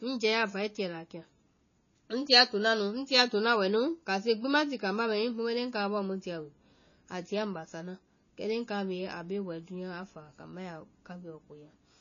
ŋ jɛa vɛi tiɛla kia, ŋ tia tona nu, ŋ tia tona wɛ nu, kase gbi ma ti kambá mai, mu bɛ leŋ kaima bɔɔ mu tia wi, a tia ŋ basa na, kɛ kai bhii a bee wɛɛ dúunya a faa, kambá ya a kabuɛ lɔ koyaa.